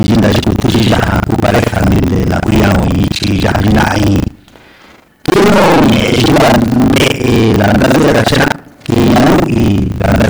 akuchiche chiya'a ni pareja ndunde ndenakuiya niichi ya'a ndinai keno'o yichiñan vee landa niega nachena keyanui landa